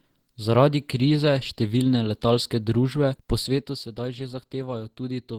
Zaradi krize številne letalske družbe po svetu sedaj že zahtevajo tudi